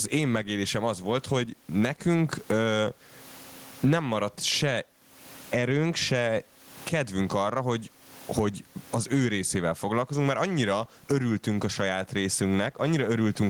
én megélésem az volt, hogy nekünk ö, nem maradt se erőnk, se kedvünk arra, hogy, hogy az ő részével foglalkozunk, mert annyira örültünk a saját részünknek, annyira örültünk